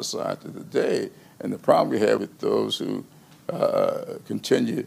society today, and the problem we have with those who uh, continue